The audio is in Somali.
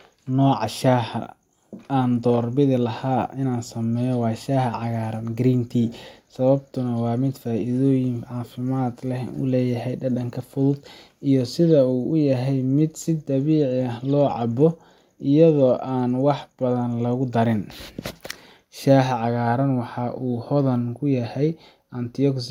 Nooca shaaha aan doorbidi lahaa marka la samaynayo waa shaaha cagaaran green tea, sababtuna waa faa’iidooyinka caafimaad ee uu leeyahay, dhadhanka fudud, iyo sida uu u yahay mid si dabiici ah loo cabbo iyadoo aan wax badan lagu darin. Shaaha cagaaran waxa uu hodan ku yahay antioxidants